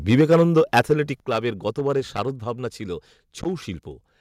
Vivekananda athletic ক্লাবের গত বারের শারদভাবনা ছিল ছৌ শিল্প